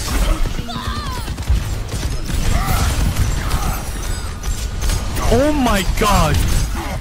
Oh my god.